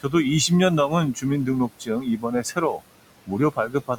저도 20년 넘은 주민등록증 이번에 새로 무료